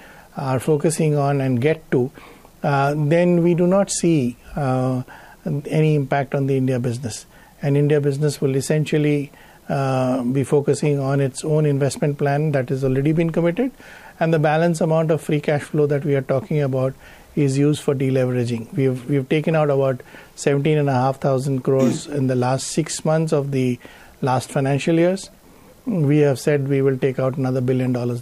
are focusing on and get to, uh, then we do not see uh, any impact on the India business. And India business will essentially uh, be focusing on its own investment plan that has already been committed, and the balance amount of free cash flow that we are talking about is used for deleveraging. We've, we've taken out about 17,500 crores in the last six months of the last financial years. We have said we will take out another billion dollars